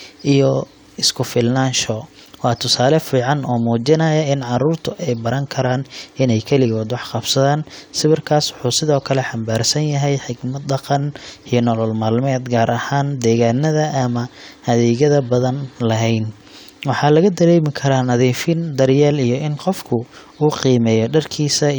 iyo isku filnaansho – waa tusaale fiican oo muujinaya in carruurtu ay baran karaan inay kaligood wax qabsadaan. Sawirkaas wuxuu sidoo kale xambaarsan yahay xigmad dhaqan iyo nolol maalmeed, gaar ahaan deegaannada aan adeegyada badan lahayn. Waxaa laga dareemi karaa nadiifin, daryeel, iyo in qofku uu qiimeeyo dharkiisa